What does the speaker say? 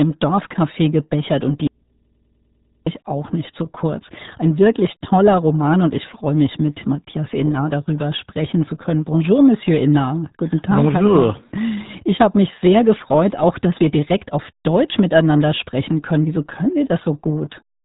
im Dorfcafé gebechert und die natürlich auch auch nicht zu kurz. Ein wirklich toller Roman und ich freue mich, mit Matthias Ennar darüber sprechen zu können. Bonjour, Monsieur Ennar. Guten Tag. Bonjour. Ich habe mich sehr gefreut, auch dass wir direkt auf Deutsch miteinander sprechen können. Wieso können Sie das so gut?